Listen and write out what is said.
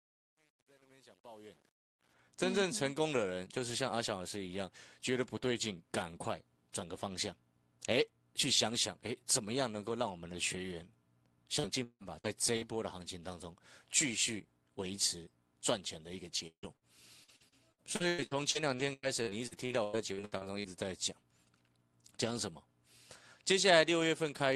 人不会一直在那边想抱怨的。真正成功的人就是像阿翔老师一样，觉得不对劲，赶快转个方向，哎，去想想，哎，怎么样能够让我们的学员想尽办法，在这一波的行情当中继续维持赚钱的一个节奏。所以从前两天开始，你一直听到我在节目当中一直在讲，讲什么？接下来六月份开